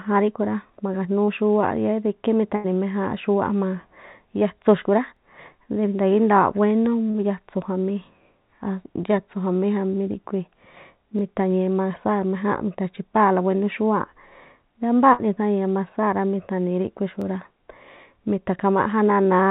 majaanꞌ ríꞌkhui̱ rá, mgajnúú xúwáꞌ yáá de ikhí mi̱tha̱ni̱ méjáánꞌ xúwáꞌ jma̱a yatsu̱ xkhui̱ rá, ndawaa̱ꞌ wénú yatsu̱ xkhui̱ rá gíndawaa̱ wénú yatsu̱ jamí-jamí- ríꞌkhui̱ mitha̱ñii̱ masáa̱ méjánꞌ mitha̱chi̱páa̱la wénú xúwaaꞌ, wámbáa̱ꞌ nithañii̱ amasar rá, mitha̱ñii̱ ríꞌkhui̱ xku̱ rá mitha̱khamáꞌján náa̱